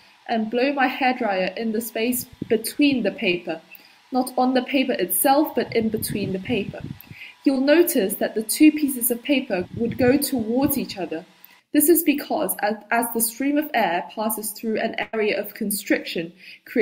and blow my hairdryer in the space between the paper not on the paper itself, but in between the paper. You'll notice that the two pieces of paper would go towards each other. This is because as, as the stream of air passes through an area of constriction